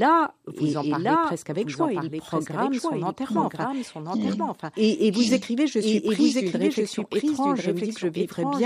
Et, là, vous en parlez presque avec joie. Il programme son enterrement. Mm. Enfin, et, vous écrivez Je suis prise d'une réflexion étrange.